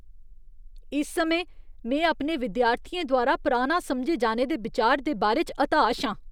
इस समें, में अपने विद्यार्थियें द्वारा पराना समझे जाने दे बिचार दे बारे च हताश आं।